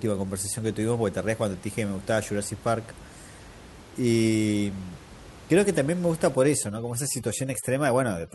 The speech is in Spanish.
última conversación que tuvimos porque te reías cuando te dije que me gustaba Jurassic Park. Y creo que también me gusta por eso, ¿no? Como esa situación extrema de, bueno, de